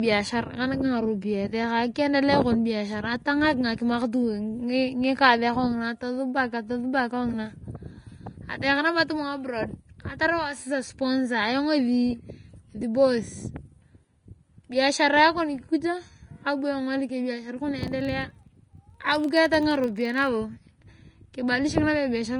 ebiashar kainak ka ngaropiyae tayaka kiendeleshea atangak ngakimak ngikaasia atosubak kongina atayaka nabo atayaka abroad atoliwor sasa ayong sponsor kabu ayong engolik ebiashar kona iendelearit alou keyatak ngaropiyae nabo kibadileshak